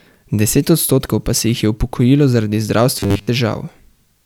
Deset odstotkov pa se jih je upokojilo zaradi zdravstvenih težav.